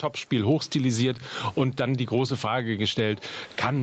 Topspiel hochstilisiert und dann die große Frage gestellt, kann